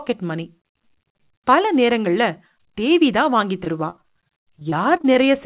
pocket money பல நேரங்களில் தேவி தான் வாங்கி தருவா யார் நிறைய